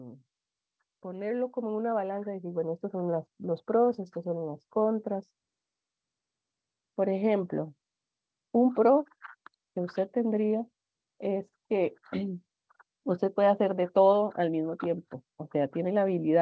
ponerlo como en una balanza y decir, bueno, estos son las- los pros, estos son las contras. Por ejemplo, Un pro que usted tendría es que usted puede hacer de todo al mismo tiempo. O sea, tiene la habilidad